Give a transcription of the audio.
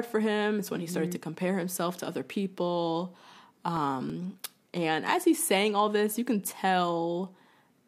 for him. It's when he started mm-hmm. to compare himself to other people. Um, and as he's saying all this, you can tell